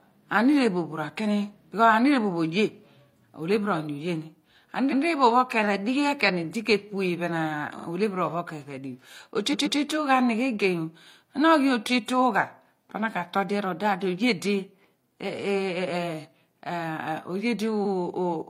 aniirephop ra ku ni b/kos aniirephop oye olephiri oony oye ni aniirephop khen ra dighi ghan khen idi ke ph iphen olephiri oony ph khen ka dighi bo otu iitugha ghe igey na oglai otu iitugha po na ka tol di erol daadi oye di